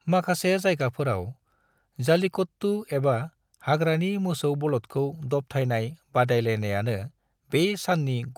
माखासे जायगाफोराव, जल्लीकट्टू, एबा हाग्रानि मोसौ बलदखौ दबथाइनाय बादायलायनायानो बे साननि